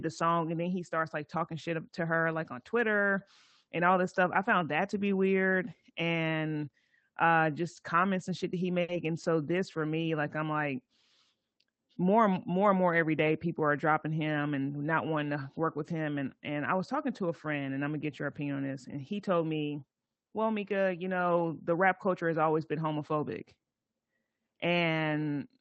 the song, and then he starts like talking shit to her like on Twitter and all this stuff. I found that to be weird. And uh, just comments and shit that he make. And so this for me, like I'm like more and more and more every day, people are dropping him and not wanting to work with him. And and I was talking to a friend, and I'm gonna get your opinion on this. And he told me, Well, Mika, you know, the rap culture has always been homophobic. And